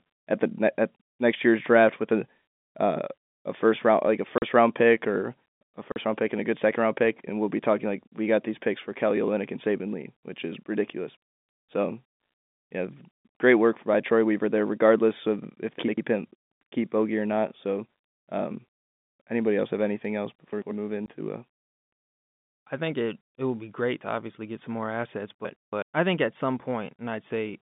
at the ne- at next year's draft with a uh, a first round like a first round pick or a first round pick and a good second round pick, and we'll be talking like we got these picks for Kelly Olynyk and Saben Lee, which is ridiculous. So yeah, great work by Troy Weaver there, regardless of if they keep him keep Bogey or not. So um, anybody else have anything else before we move into? Uh... I think it it would be great to obviously get some more assets, but I think at some point, and I'd say